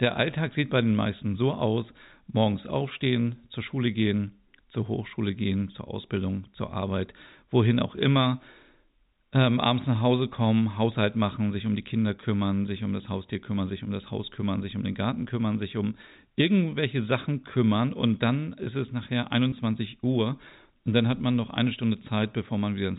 Der Alltag sieht bei den meisten so aus, morgens aufstehen, zur Schule gehen, zur Hochschule gehen, zur Ausbildung, zur Arbeit, wohin auch immer. Ähm, abends nach Hause kommen, Haushalt machen, sich um die Kinder kümmern, sich um das Haustier kümmern, sich um das Haus kümmern, sich um den Garten kümmern, sich um irgendwelche Sachen kümmern und dann ist es nachher 21 Uhr und dann hat man noch eine Stunde Zeit, bevor man wieder ins